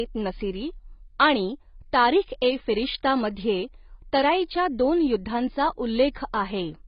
नसीरी आणि तारीख ए फिरिश्तामध्ये तराईच्या दोन युद्धांचा उल्लेख आहे.